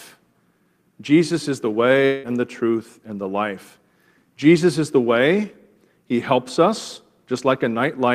Jesus is the way and the truth and the life. Jesus is the way. He helps us, just like a night